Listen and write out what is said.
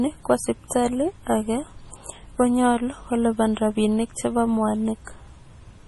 kwo sipitali age konyolu kolipan rapinik chepo mwanik